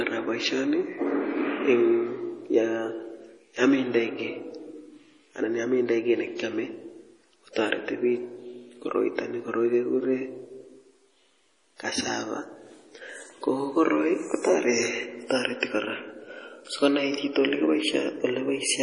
kora boisioni mmh yo metindoi kiy anan yo metindoi kiy nekiome toreti bich koroitoni koroi kekure cassava ko koroi kotoreti toreti kora sikonai chito ole